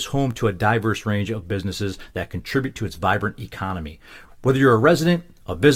is home to a diverse range of businesses that contribute to its vibrant economy. Whether you're a resident, a